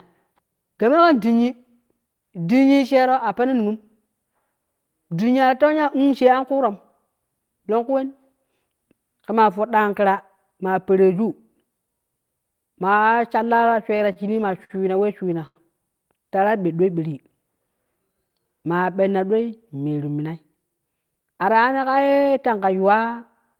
game kan dinyi dinyi sheero a peno niyom, dinyi aka tewani ya umm ghee an kuurom, longku wen ke maa yodɗan kira, maa pereju maa shall ta swe ta shinii maa shuyyuna we shuyyuna taara ɓed doi ɓerii maa ɓenna doi in meerun minai, ari ari kaa ye tanga yuwaa